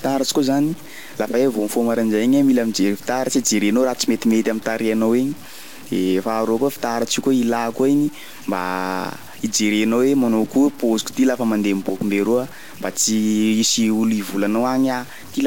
fitaratsy koa zany, lafa iha vao mifoha maraindray igny e mila mijery fitaratsy, jerenao raha tsy metimety am'tarehinao igny de faharoa koa fitaratsy io koa ilà koa igny mba ijerenao koa hoe manao akory pôziko ty lafa mandeha miboaky mberoa mba tsy hisy olo hivola anao agny a ty